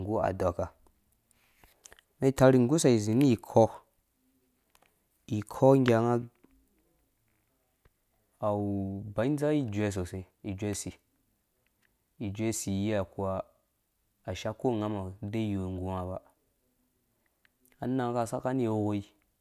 nggu adɔka umɛn itar igusa izi ri iko. iko iganga awu ubanza ijue sosai ijue usi ijueusi iyia kuwa asi iwea ukonga mɔ̃ aiyo nggu nga ba anang nga aka saka ni iwei,